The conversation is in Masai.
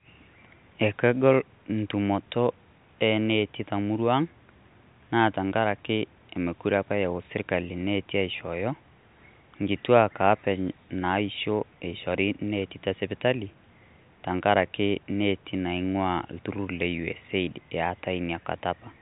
ekegol entumoto eneti temurua ang' naa tenkaraki mokure apa eyau sirkali neti aishoyo nkituak openy ishori neti tesipitali tenkaraki neti naing'ua iltururi le usaid etaii inakata apa